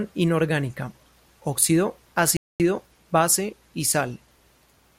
inorgánica: óxido, ácido, base y sal.